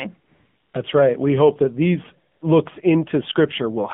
That's right. We hope that these looks into scripture will